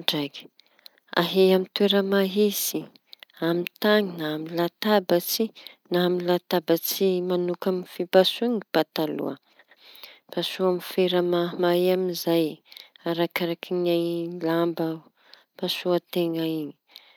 ndraiky. Ahia amy toera mahitsy amy tany na amy latabatsy na amy latabatsy mañokaña fipasoha pataloha. Pasoha amy fera mahamay amizay arakaraky lambapasoa teña iñy.